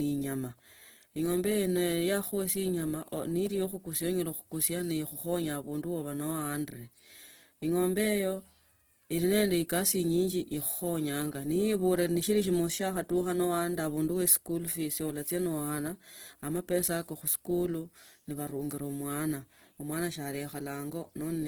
nyama, nili yeno yakhukhusia onyela khukhusa nikhukhonya avundu wova no andre. Ing’ombe eyo ili nende ekasi inyinji yikhukhanyonga. Ni yivula ni shili shimasi shalkhatuka ni wanda avandu we school fees datsia na hana amepesa ako khuskulu nivarungra omwana. Omwana shalekhala hango noli